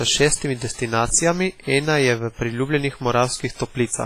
šestimi destinacijami, ena je v priljubljenih Moravskih Toplicah.